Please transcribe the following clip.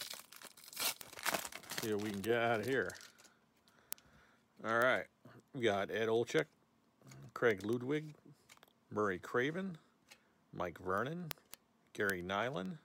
see what we can get out of here. All right. We got Ed Olczyk, Craig Ludwig, Murray Craven, Mike Vernon, Gary Nylund,